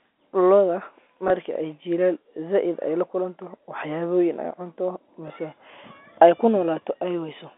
looda marki ay jilal zaid ay lakunto waxyayoyin ay cunto mise ay kunolato ay wayso,